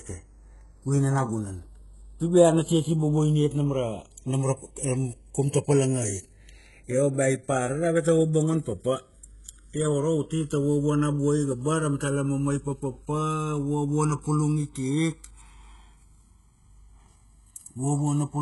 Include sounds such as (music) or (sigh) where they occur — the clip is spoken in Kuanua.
u ina nagunan. Pi ba na tia ti boboina iat nam ra, nam ra (hesitation) kaum ta palanga ik. Io ba ipar ave ta vabongon papa, iauro uti ta vuavuana buai iga abara, a mita la mamai papapa, vuavuana pulung ikik, vuavuana